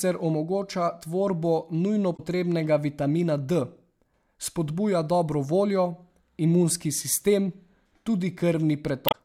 omogoča tvorbo nujno potrebnega vitamina D, spodbuja dobro voljo, imunski sistem, tudi krvni pretok.